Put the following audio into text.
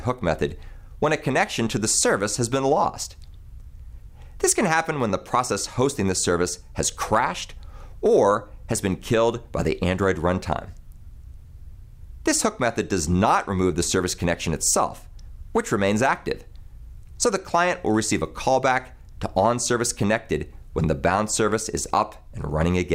hook method when a connection to the service has been lost. This can happen when the process hosting the service has crashed or has been killed by the Android runtime. This hook method does not remove the service connection itself, which remains active. So the client will receive a callback to on service connected when the bound service is up and running